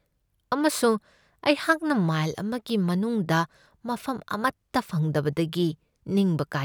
ꯑꯃꯁꯨꯡ ꯑꯩꯍꯥꯛꯅ ꯃꯥꯏꯜ ꯑꯃꯒꯤ ꯃꯅꯨꯡꯗ ꯃꯐꯝ ꯑꯃꯠꯇ ꯐꯪꯗꯕꯗꯒꯤ ꯅꯤꯡꯕ